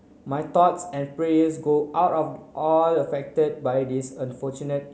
my thoughts and prayers go out of all affected by this unfortunate